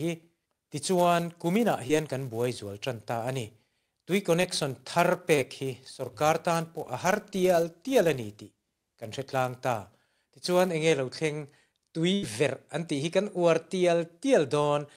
hi ti chuan kumina hian kan buai zual tran ta ani tui connection thar pek hi sarkar tan po a har tial tial ani ti kan thretlang ta ti chuan enge lo thleng tui ver anti hi kan uar tiel tial don